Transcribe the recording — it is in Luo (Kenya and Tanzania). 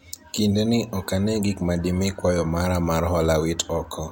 kinde ni ok ane gik ma dimi kwayo mara mar hola wit oko